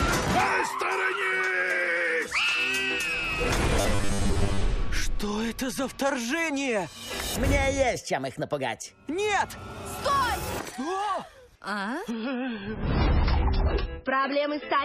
Посторонись! Что это за вторжение? Мне есть чем их напугать. Нет! Стой! О! А? а? Проблемы с